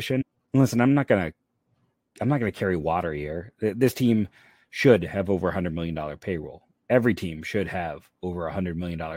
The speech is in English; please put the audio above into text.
listen, I'm not gonna I'm not gonna carry water here. This team should have over a hundred million dollar payroll. Every team should have over a hundred million dollar